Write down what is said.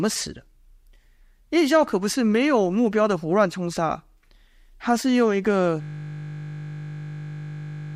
么死的。夜宵可不是没有目标的胡乱冲杀，他是用一个的，